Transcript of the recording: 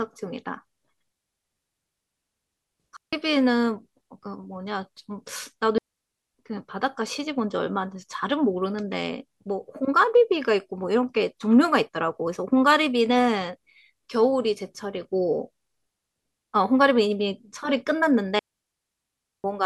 중이다. 가리비는 그 뭐냐 좀 나도 그 바닷가 시집 온 지 얼마 안 돼서 잘은 모르는데 뭐 홍가리비가 있고 뭐 이런 게 종류가 있더라고. 그래서 홍가리비는 겨울이 제철이고 어 홍가리비 이미 철이 끝났는데 뭔가